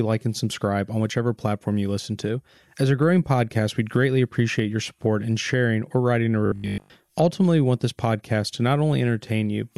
like and subscribe on whichever platform you listen to. As a growing podcast, we'd greatly appreciate your support in sharing or writing a review. Ultimately, we want this podcast to not only entertain you,